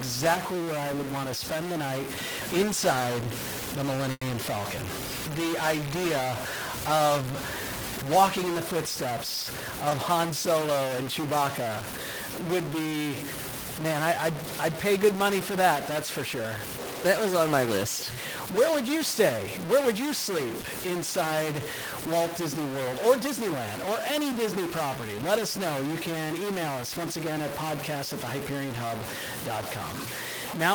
exactly where I would want to spend the night inside the Millennium Falcon. The idea of walking in the footsteps of Han Solo and Chewbacca would be Man, I, I'd I'd pay good money for that. That's for sure. That was on my list. Where would you stay? Where would you sleep inside Walt Disney World or Disneyland or any Disney property? Let us know. You can email us once again at podcast at the hyperionhub.com. Now